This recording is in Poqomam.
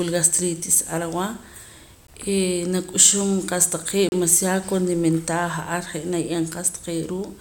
wila gastritis ar awah eh nak'uxum qa'sa taqee' maciado condimentado ja'ar je' naye'eem qa'sa taqee' ruu'